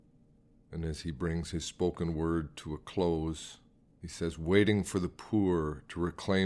And as he brings his spoken word to a close, he says, waiting for the poor to reclaim